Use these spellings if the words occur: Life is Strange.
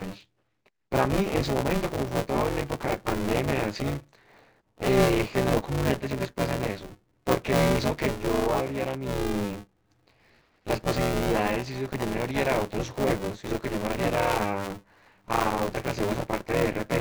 Strange. Para mí en su momento, como fue todo en época de pandemia y así, eh, generó como una tensión después en eso, porque hizo que yo abriera mi... las posibilidades, hizo que yo me abriera a otros juegos, hizo que yo me abriera a, a otra clase de juegos aparte de